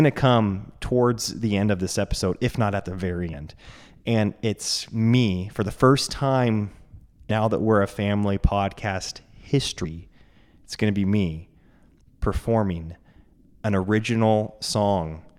to come towards the end of this episode, if not at the very end. And it's me for the first time Now That We're a Family podcast history. It's going to be me performing an original song